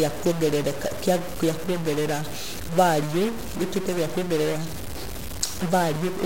gĩa kuongereraka kĩa kuongerera value gĩtuĩke gĩa kuongerera value